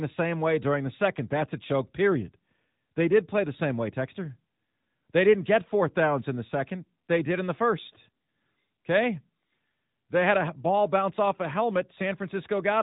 the same way during the second. That's a choke, period. They did play the same way, Texter. They didn't get fourth downs in the second, they did in the first. Okay? They had a ball bounce off a helmet. San Francisco got